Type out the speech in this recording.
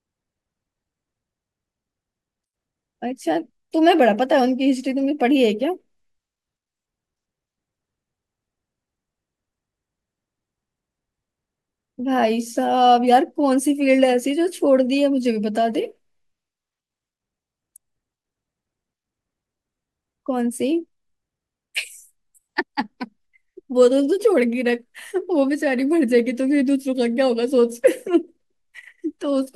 अच्छा तुम्हें बड़ा पता है उनकी हिस्ट्री तुमने पढ़ी है क्या भाई साहब यार कौन सी फील्ड ऐसी जो छोड़ दी है मुझे भी बता दे कौन सी वो तो तू छोड़ के रख वो बेचारी मर जाएगी तो फिर दूसरों का क्या होगा सोच तो उसको